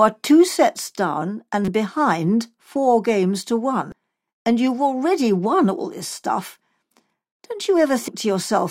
are two sets down and behind four games to one, and you've already won all this stuff. Don't you ever think to yourself,